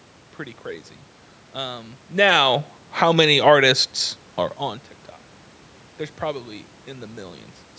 pretty crazy. Um, now, how many artists are on TikTok? There's probably in the millions.